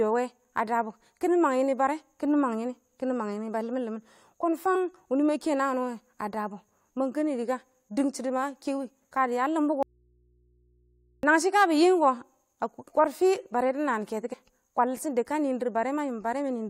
yɔ yɛ wɛ a dabɔ kɪnɪ mang yɪnɪ. Bare mang yɪnɪ kɪnɪ mang yɪnɪ ba lɪmɪn lɪmɪn, kɔn fang wɪnɪ ma kɛ naan wɪnɪ wɛ a dabɔ mang kɛnɛdɪ, dɪng shidɔ ma kɛwɪ ka dɪ a lɪmbɔ Nangshɪ ka bɪ yɪm kɔ, kɔrfɪ bare dɪ naan kɛtɔ kwalɪtɪshɪm dɛ, ka ma yɪ mɪn dɪrr bare mɛ